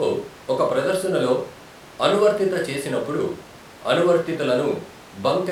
ఒక ప్రదర్శనలో అనువర్తిత చేసినప్పుడు అనువర్తితలను బంకై